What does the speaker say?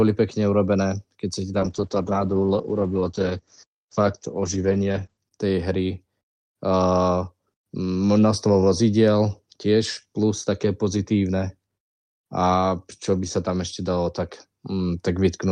boli pekne urobené. Keď sa ti tam to tornádu urobilo, to je fakt oživenie tej hry. Uh, množstvo mm, vozidiel tiež plus také pozitívne. A čo by sa tam ešte dalo tak, mm, tak vytknúť